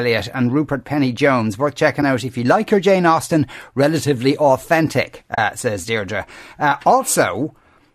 Elliot and Rupert Penry-Jones. Worth checking out if you like her Jane Austen. Relatively authentic, uh, says Deirdre. Uh, also,